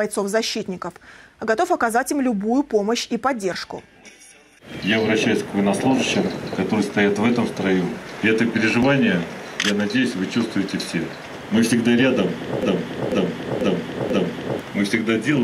бойцов-защитников, а готов оказать им любую помощь и поддержку. Я обращаюсь к военнослужащим, которые стоят в этом строю. И это переживание, я надеюсь, вы чувствуете все. Мы всегда рядом. мы всегда делали